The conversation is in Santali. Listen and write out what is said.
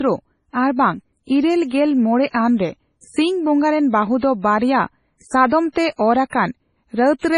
ᱟᱨᱵᱟᱝ ᱤᱨᱟᱹᱞ ᱜᱮᱞ ᱢᱚᱲᱮ ᱟᱱ ᱨᱮ ᱥᱤᱸᱧ ᱵᱚᱸᱜᱟᱨᱤᱱ ᱵᱟᱹᱦᱩ ᱫᱚ ᱵᱟᱨᱭᱟ ᱥᱟᱫᱚᱢᱛᱮ ᱚᱨ ᱟᱠᱟᱱ ᱨᱟᱸᱛᱨᱮ